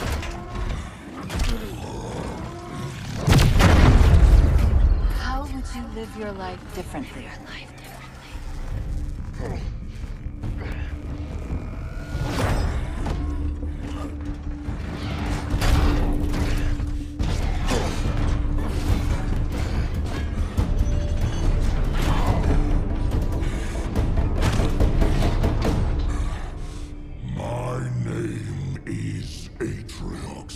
How would you live your life differently? Atriox.